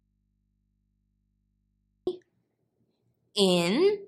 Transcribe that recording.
in